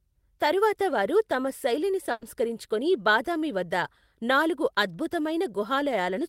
తరువాత వారు తమ శైలిని సంస్కరించుకొని బాదామి వద్ద నాలుగు అద్భుతమైన గుహాలయాలను